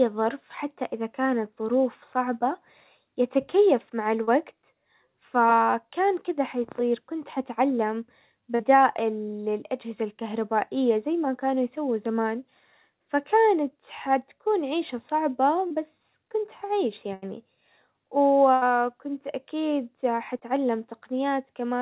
ظرف حتى اذا كانت ظروف صعبة، يتكيف مع الوقت، فكان كذا حيصير. كنت حتعلم بدائل للاجهزة الكهربائية زي ما كانوا يسووا زمان، فكانت حتكون عيشة صعبة بس كنت حعيش يعني، وكنت اكيد حتعلم تقنيات كمان